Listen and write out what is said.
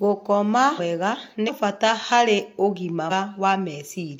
Gũkoma mwega bata harĩ ũgima wa meciria.